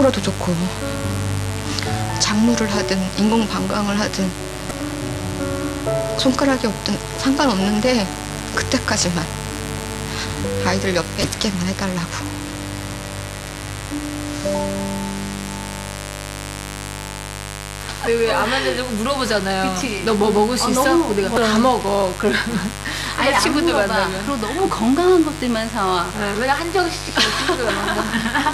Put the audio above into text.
걸어도 좋고 장물을 하든 인공방광을 하든 손가락이 없든 상관없는데 그때까지만 아이들 옆에 있게만 해달라고 왜안 만들려고 물어보잖아요. 너뭐 음. 먹을 수 아, 있어? 너 내가 맞아. 다 먹어. 그러면 아니 친구들 만나면 그리고 너무 건강한 것들만 사와. 네, 한정식 그 친구들 만나면